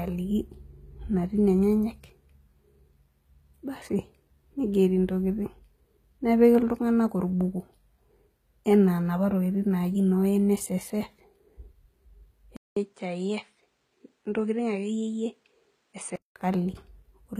aigerisho nepiki iltung'anak orbuku enaa enajo